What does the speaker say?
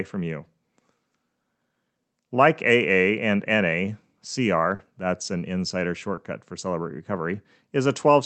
from you. Like AA and NA, CR, that's an insider shortcut for Celebrate Recovery, is a 12